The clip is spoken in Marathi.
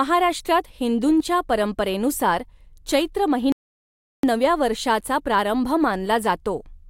महाराष्ट्रात हिंदूंच्या परंपरेनुसार चैत्र महिना नव्या वर्षाचा प्रारंभ मानला जातो.